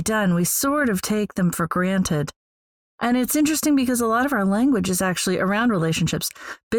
done, we sort of take them for granted. And it's interesting because a lot of our language is actually around relationships.